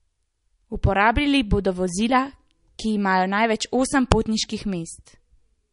Uporabljali bodo vozila, ki imajo največ osem potniških mest.